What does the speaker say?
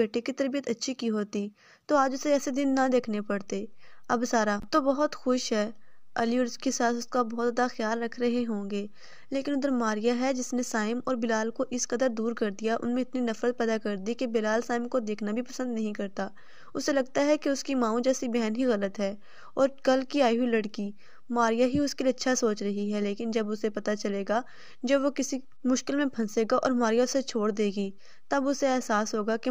बेटे की तरबियत अच्छी की होती तो आज उसे ऐसे दिन ना देखने पड़ते अब सारा तो बहुत खुश है अली और उसकी सास उसका बहुत ज़्यादा ख्याल रख रहे होंगे लेकिन उधर मारिया है जिसने साइम और बिलाल को इस कदर दूर कर दिया उनमें इतनी नफरत पैदा कर दी कि बिलाल साइम को देखना भी पसंद नहीं करता उसे लगता है कि उसकी माओ जैसी बहन ही गलत है और कल की आई हुई लड़की मारिया ही उसके लिए अच्छा सोच रही है लेकिन जब उसे पता चलेगा जब वो किसी मुश्किल में फंसेगा और मारिया उसे छोड़ देगी तब उसे एहसास होगा कि